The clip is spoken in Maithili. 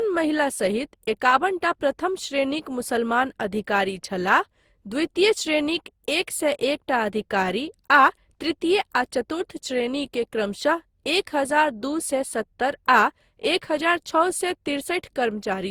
महिला सहित एकाबन टा प्रथम श्रेणीक मुसलमान अधिकारी छलाह, द्वितीय श्रेणीक एक सए एक टा अधिकारी आ तृतीय आ चतुर्थ श्रेणी के क्रमशः एक हजार दू सए सत्तर आ एक हजार छओ सए तिरसठि कर्मचारी